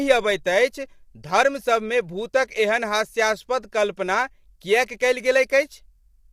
अबैत अछि धर्मसभमे भूतक एहन हास्यास्पद कल्पना किएक कयल गेलैक अछि।